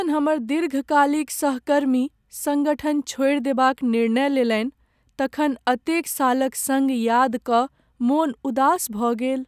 हमर दीर्घकालिक सहकर्मी संगठन छोड़ि देबाक निर्णय लेलनि तखन एतेक सालक सङ्ग याद कय मन उदास भऽ गेल।